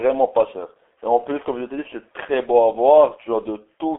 vraiment pas cher. Et en plus, comme je t'ai dit, c'est très beau à voir. Tu as de tout.